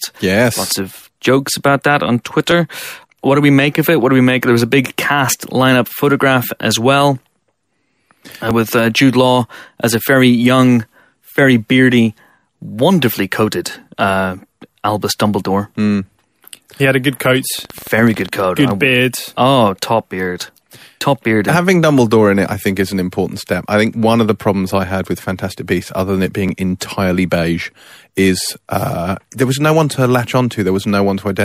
Yes. Lots of jokes about that on Twitter. What do we make of it? What do we make? There was a big cast lineup photograph as well, uh, with uh, Jude Law as a very young, very beardy, wonderfully coated uh, Albus Dumbledore. Mm. He had a good coat. Very good coat. Good beard. Oh, top beard top bearded. Having Dumbledore in it, I think, is an important step. I think one of the problems I had with Fantastic Beasts, other than it being entirely beige, is uh, there was no one to latch onto. There was no one to